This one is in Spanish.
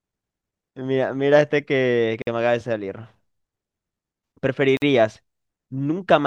mira, mira este que, que me acaba de salir. ¿Preferirías nunca